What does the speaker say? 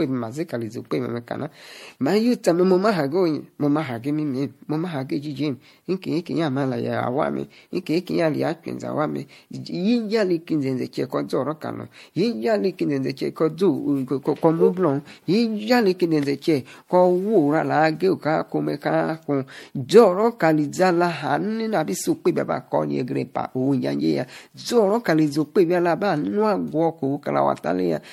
okpebi kali izi okpebi ame' kana? Maa yuu tchi ame maa ma haa go'onyim, moma haa gii imimeim, mo ma hagi jijeim. ikinyi ikinyi ame aleyi achuenze awa me; yeiya neiki'nzeze kiye ese koor zoro kiye koor mublung yinja leikinzeze kiye koor wuoru aleyi agayeo wakun me kun. Zooo kali izi ala hanini nunga abi si okpebi aba koor ni yegrepa owinjajei ya. Zoro kali izor okpebi alaba hanini haha ba gwoor kofu kali afu' atalei ya.